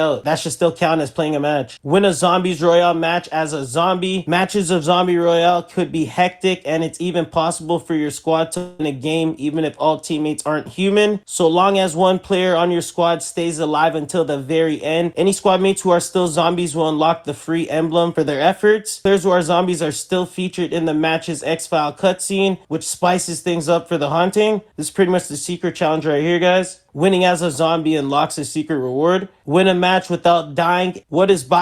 out. That should still count as playing a match. Win a Zombies Royale match as a zombie. Matches of Zombie Royale could be hectic, and it's even possible for your squad to a game even if all teammates aren't human, so long as one player on your squad stays alive until the very end. Any squad mates who are still zombies will unlock the free emblem for their efforts. Players who are zombies are still featured in the match's exfil cutscene, which spices things up for the haunting. This is pretty much the secret challenge right here, guys guys winning as a zombie unlocks a secret reward. Win a match without dying. What is by